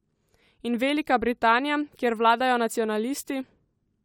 In Velika Britanija, kjer vladajo nacionalisti?